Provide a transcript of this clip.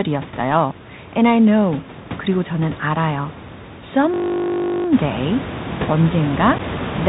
소절이었어요. And I know. 그리고 저는 알아요. Someday. 언젠가.